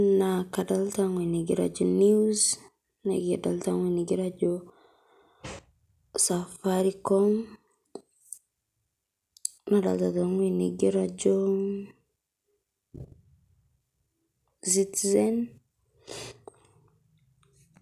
naa kadolita ng'ojii nageroo ajoo news nekidolita ng'oji naigero ajoo Safaricom, nadolita aitokii ng'ojii neigeroo ajoo Citizen.